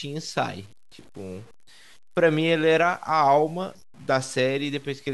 Sheen sai. Tipo, pra mim ele era a alma da série, e depois que